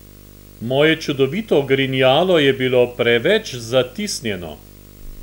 Moje čudovito ogrinjalo je bilo preveč zatisnjeno!